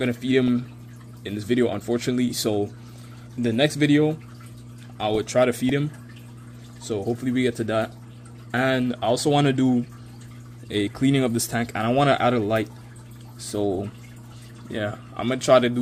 going to feed him in this video, unfortunately. So, the next video, I would try to feed him. So, hopefully we get to that. And I also want to do a cleaning of this tank, and I want to add a light. So, yeah, I'm going to try to do